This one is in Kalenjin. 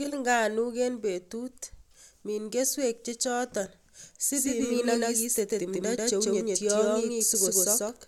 nganuk en betut, min keswek chechoton, sib imin ak iste timdo cheunye tiongik sikosok.